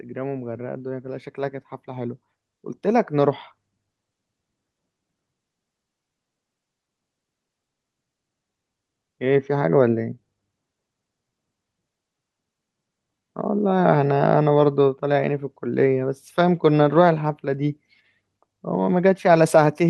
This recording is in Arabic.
ومغرقه الدنيا كلها شكلها كانت حفله حلوه قلت لك نروح ايه في حاجه ولا ايه آه والله انا انا برضه طالع عيني في الكليه بس فاهم كنا نروح الحفله دي هو ما جاتش على ساعتين